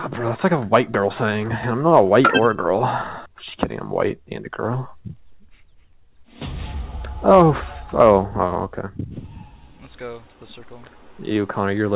up, bro, that's like a white girl saying. I'm not a white or a girl. Just kidding. I'm white and a girl. Oh, oh, oh, okay. Let's go to the circle. You, Connor, you're